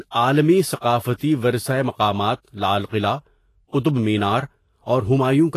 عالمی ثقافتی ورثہ مقامات لال قلعہ، قطب مینار اور ہمایوں